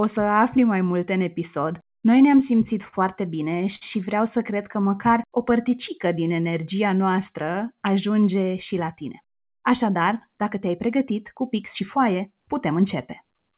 să afli mai multe în episod. Noi ne-am simțit foarte bine și vreau să cred că măcar o părticică din energia noastră ajunge și la tine. Așadar, dacă te-ai pregătit cu pix și foaie, putem începe.